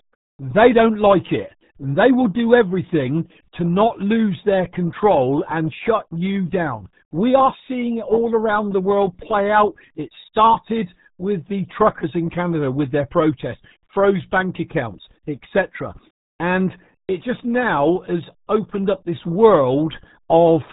they don't like it. They will do everything to not lose their control and shut you down. We are seeing it all around the world play out. It started with the truckers in Canada with their protests, froze bank accounts, etc. And it just now has opened up this world of